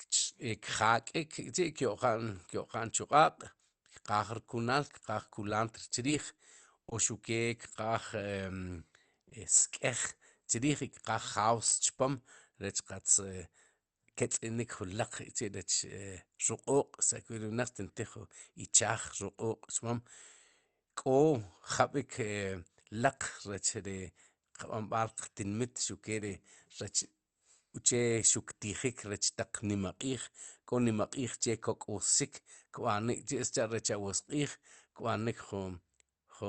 ch kjak'ik k'chi'kyo'qa'n kyo'qa'n chu q'aaq kqaaj rkunaal, kqaaj kulantr chriij o xuq kee kqaaj sk'eej, chriij i kqaaj jaws chpom rech qatz ketze'nik julaq k'chi' rech e ruq'ooq' sicha'kirb'iij ri wnaq xtintij junichaaj ruq'oq' chpom k'o jab'ik e laq rech ri qb'an b'al qtinmit xuq kee ri rech uche xuq ktijik rech taq nimaq'iij k'o nimaq'iij che kok'wsik kb'anik k'chi' sicha'rech awosq'iij kb'anik ju ju